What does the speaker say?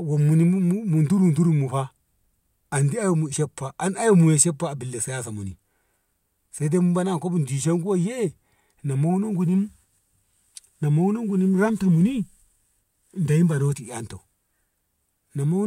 wom muni durum durum mu fa an diya mu ishen mu fa sed mu bana ko di shen ku man ye na moni gunin ramto guni deyi bo no ni yam to na moni